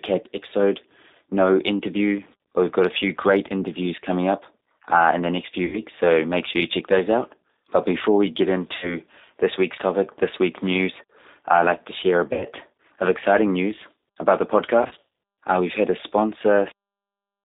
recap episode. No interview, but we've got a few great interviews coming up uh, in the next few weeks, so make sure you check those out. But before we get into this week's topic, this week's news, I'd like to share a bit of exciting news about the podcast. Uh, we've had a sponsor time